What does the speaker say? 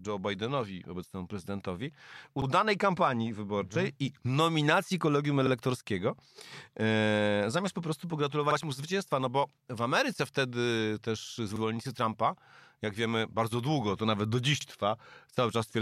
Joe Bidenowi, obecnemu prezydentowi, udanej kampanii wyborczej mhm. i nominacji kolegium elektorskiego, y, zamiast po prostu pogratulować mu zwycięstwa, no bo w Ameryce wtedy też zwolennicy Trumpa jak wiemy, bardzo długo, to nawet do dziś trwa. Cały czas twierdzą,